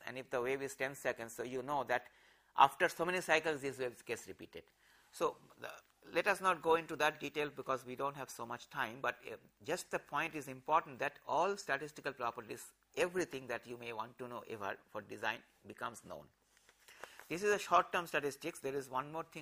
and if the wave is 10 seconds, so you know that after so many cycles this wave gets repeated. So, the let us not go into that detail because we do not have so much time, but uh, just the point is important that all statistical properties everything that you may want to know ever for design becomes known. This is a short term statistics there is one more thing